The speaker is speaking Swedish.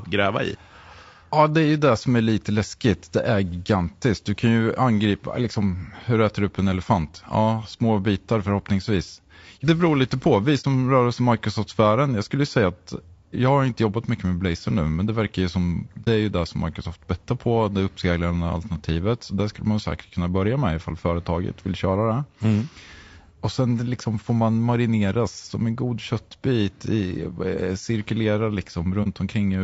att gräva i. Ja, det är ju det som är lite läskigt. Det är gigantiskt. Du kan ju angripa, liksom, hur äter du upp en elefant? Ja, små bitar förhoppningsvis. Det beror lite på. Vi som rör oss i Microsoft-sfären, jag skulle säga att jag har inte jobbat mycket med Blazer nu, men det verkar ju som det är ju det som Microsoft bettar på, det uppseglande alternativet. Så där skulle man säkert kunna börja med ifall företaget vill köra det. Mm. Och sen liksom får man marineras som en god köttbit, i, eh, cirkulera liksom runt omkring,